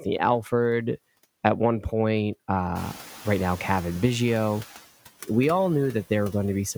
Anthony Alford, at one point, uh, right now, Cavan Biggio. We all knew that there were going to be some